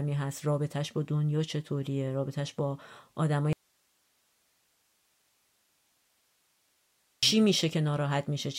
هست رابطش با دنیا چطوریه رابطش با آدمای چی میشه که ناراحت میشه چی